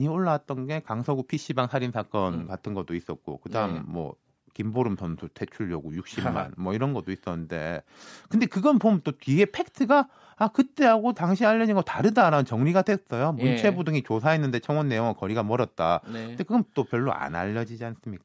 올라왔던 게 강서구 PC방 살인 사건 음. 같은 것도 있었고 그다음 예. 뭐 김보름 선수 퇴출 요구 60만 뭐 이런 것도 있었는데 근데 그건 보면 또 뒤에 팩트가 아 그때하고 당시 알려진 거 다르다라는 정리가 됐어요. 예. 문체부 등이 조사했는데 청원 내용과 거리가 멀었다. 네. 근데 그건 또 별로 안 알려지지 않습니까?